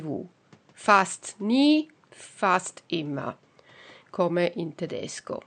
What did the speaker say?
TV. Fast ni, fast immer, come in tedesco.